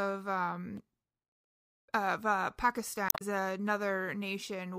of um, of uh, Pakistan another nation